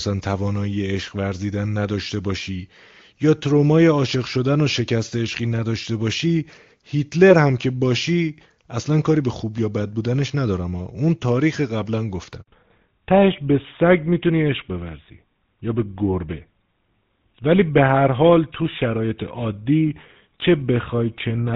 توانایی عشق ورزیدن نداشته باشی یا ترومای عاشق شدن و شکست عشقی نداشته باشی هیتلر هم که باشی اصلا کاری به خوب یا بد بودنش ندارم اما اون تاریخ قبلا گفتم تهش به سگ میتونی عشق بورزی یا به گربه ولی به هر حال تو شرایط عادی چه بخوای چه